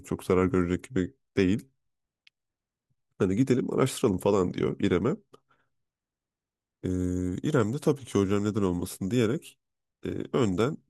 çok zarar görecek gibi değil. Hani gidelim araştıralım falan diyor İrem'e. Ee, İrem de tabii ki hocam neden olmasın diyerek e, önden